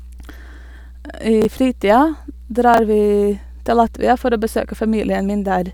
I fritida drar vi til Latvia for å besøke familien min der.